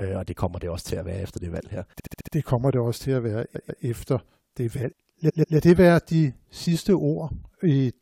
øh, og det kommer det også til at være efter det valg her. Det kommer det også til at være efter det valg. Lad det være de sidste ord i